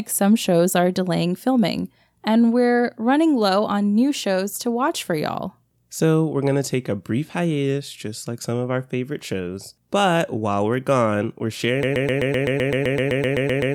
some shows are delaying filming, and we're running low on new shows to watch for y'all. So, we're going to take a brief hiatus, just like some of our favorite shows. But while we're gone, we're sharing